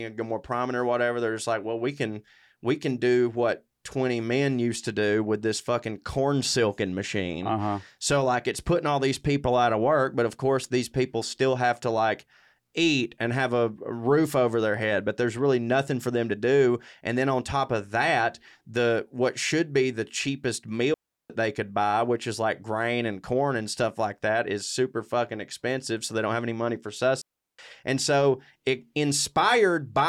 know more prominent or whatever, they're just like, well we can we can do what 20 men used to do with this fucking corn silking machine. Uh-huh. So, like, it's putting all these people out of work, but of course, these people still have to, like, eat and have a roof over their head but there's really nothing for them to do and then on top of that the what should be the cheapest meals that they could buy which is like grain and corn and stuff like that is super fucking expensive so they don't have any money for sustenance and so it inspired